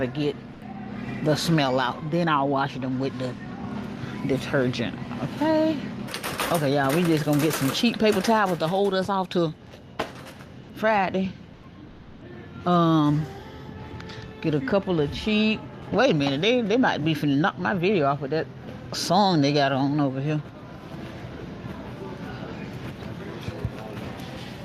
get the smell out. Then I'll wash them with the detergent, okay? Okay, y'all, we just gonna get some cheap paper towels to hold us off to Friday. Um, get a couple of cheap. Wait a minute, they, they might be finna knock my video off with that song they got on over here.